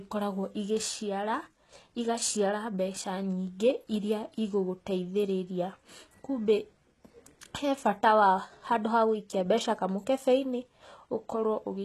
ikoragwo igĩciara, igaciara mbeca nyingĩ, irĩa igũgũteithĩrĩria, kumbĩ he bata wa handũ ha gũikia mbeca kamũkebe-inĩ, ũkorwo